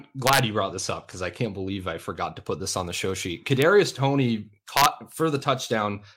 glad you brought this up because I can't believe I forgot to put this on the show sheet. Kadarius Toney caught for the touchdown,